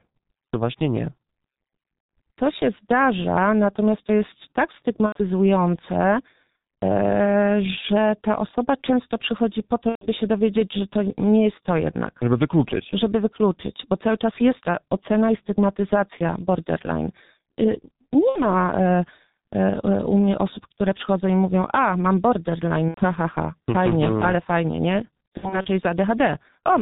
czy właśnie nie? To się zdarza, natomiast to jest tak stygmatyzujące, e, że ta osoba często przychodzi po to, żeby się dowiedzieć, że to nie jest to jednak. Żeby wykluczyć. Żeby wykluczyć, bo cały czas jest ta ocena i stygmatyzacja borderline. Y, nie ma e, e, u mnie osób, które przychodzą i mówią, a mam borderline, ha, ha, ha, fajnie, ale fajnie, nie? Co inaczej za ADHD. O,